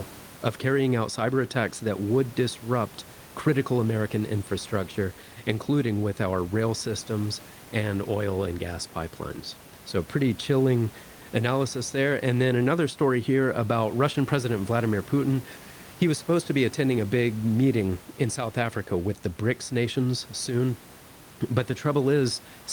of carrying out cyber attacks that would disrupt critical American infrastructure, including with our rail systems and oil and gas pipelines. So, pretty chilling analysis there. And then another story here about Russian President Vladimir Putin. He was supposed to be attending a big meeting in South Africa with the BRICS nations soon. But the trouble is,